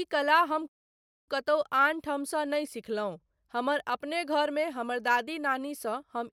कला हम कतहुँ आनठामसँ नहि सिखलहुँ, हमर अपने घरमे हमर दादी नानी सँ हम